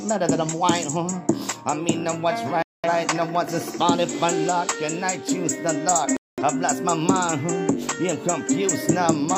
matter that I'm white, huh? I mean, I'm what's right, right? Now what's to spot if I luck? And I choose the luck. I've lost my mind, huh? Yeah, I'm confused, now I'm